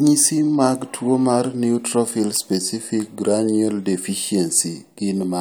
Ranyisi mag tuo mar Neutrophil specific granule deficiency gin